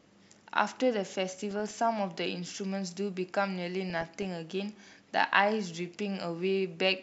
after the festival some of the instruments do become nearly nothing again the ice dripping away back